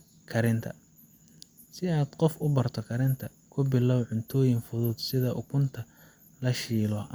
karinta. Si aad qof u barato karinta, ku bilow cuntooyin fudud sida ukunta la shiilo